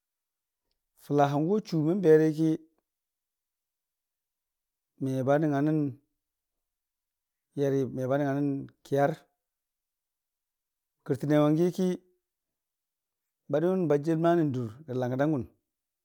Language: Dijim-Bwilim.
Fəla hangʊ achumən beriki me ba nəngnganən yari meba nəngnganən kiyar, kɨrtəne wangi yʊki ba dəməmba jəlmanən durrə langngərdangʊn,